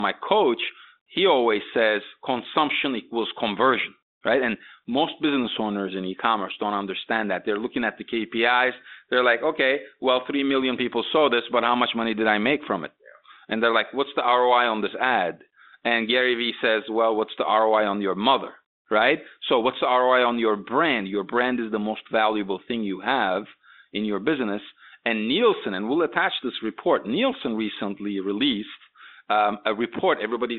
my coach. He always says consumption equals conversion. Right. And most business owners in e-commerce don't understand that. They're looking at the KPIs. They're like, okay, well, 3 million people saw this, but how much money did I make from it? And they're like, what's the ROI on this ad? And Gary Vee says, well, what's the ROI on your mother? right? So what's the ROI on your brand? Your brand is the most valuable thing you have in your business. And Nielsen, and we'll attach this report. Nielsen recently released um, a report. Everybody's